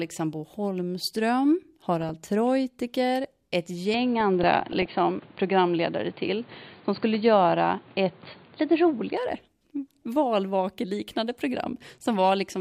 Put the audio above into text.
liksom Bo Holmström, Harald Treutiger, ett gäng andra liksom, programledare till. Som skulle göra ett lite roligare valvakeliknande program. Som var liksom